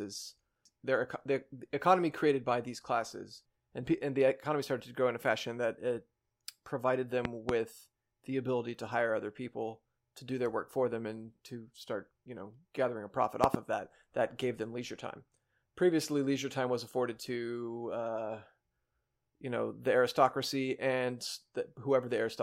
their, economy created by these classes, and and the economy started to grow in a fashion that it provided them with the ability to hire other people to do their work for them and to start, you know, gathering a profit off of that. That gave them leisure time. Previously, leisure time was afforded to, uh, you know, the aristocracy and the, whoever the